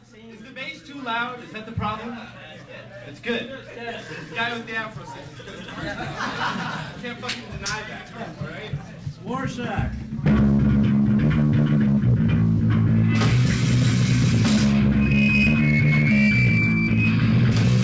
loud? Is that the problem? It's good. The guy with the afro says it's good. Can't fucking deny that, right? Warshak.